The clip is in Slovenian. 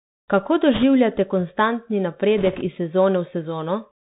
Kako doživljate konstantni napredek iz sezone v sezono?